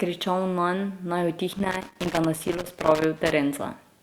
zakričal nanj, naj utihne, in ga na silo spravil v terenca.